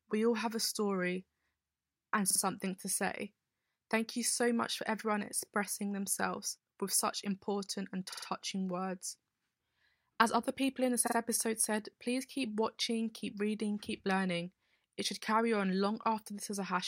We all have a story and something to say. Thank you so much for everyone expressing themselves with such important and touching words. As other people in this episode said, please keep watching, keep reading, keep learning. It should carry on long after this is a